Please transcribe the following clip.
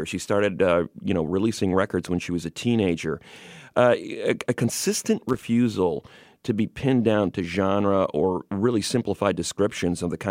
she started, uh, you know, releasing records when she was a teenager. Uh, a, a consistent refusal to be pinned down to genre or really simplified descriptions of the kind